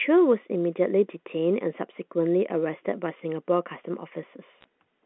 trio was immediately detained and subsequently arrested by Singapore Customs officers